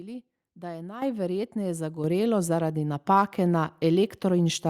da je najverjetneje zagorelo zaradi napake na elektroinštalaciji.